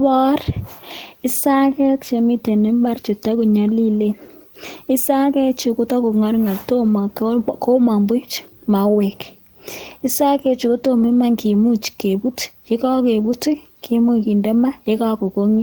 kobor isakek chemitei imbar cheto konyalilen isakek chu kota kongorngor tomo komong buch mauek isakek chu kotomo iman kemuch kebut ye kakebut kimuch komuch kinde ma yekakokonyo